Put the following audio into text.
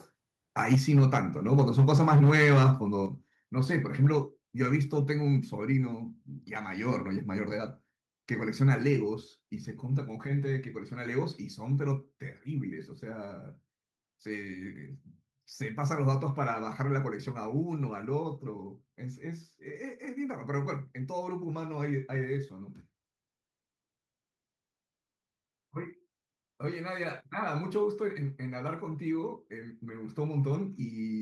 ahí sí no tanto, ¿no? Cuando son cosas más nuevas, cuando, no sé, por ejemplo, yo he visto, tengo un sobrino ya mayor, ¿no? Ya es mayor de edad, que colecciona Legos y se junta con gente que colecciona Legos y son, pero terribles, o sea, se, se pasan los datos para bajar la colección a uno, al otro, es, es, es, es bien raro, pero bueno, en todo grupo humano hay, hay de eso, ¿no? Oye, Oye, Nadia, nada, mucho gusto en, en hablar contigo, eh, me gustó un montón y,